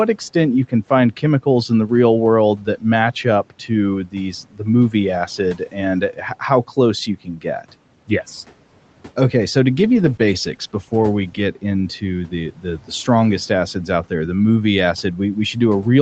extent you can find chemicals in the real world that match up to these the movie acid and h- how close you can get. Yes. Okay, so to give you the basics before we get into the, the, the, strongest acids out there, the movie acid, we, we should do a real